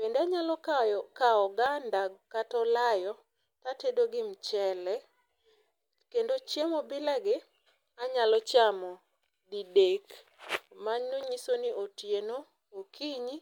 bende anyalo kayo kao oganda kata olayo tatedo gi mchele kendo chiemo bila gi anyalo chamo didek mano nyiso ni otieno, okinyi